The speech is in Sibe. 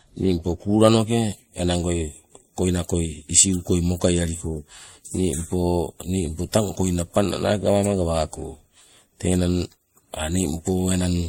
ningpo kulano enangoi koina koi isi'uu koi mokai aliko, ningpo tang koina panna gawama gawako, tee enang ningpo enang